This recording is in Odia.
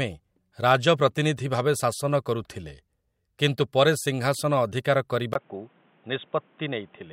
ରାଜପ୍ରତିନିଧି ଭାବେ ଶାସନ କରୁଥିଲେ, କିନ୍ତୁ ପରେ ସିଂହାସନ ଅଧିକାର କରିବାକୁ ନିଷ୍ପତ୍ତି ନେଇଥିଲେ